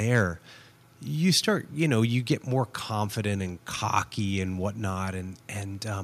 there you start you know you get more confident and cocky and whatnot and and um,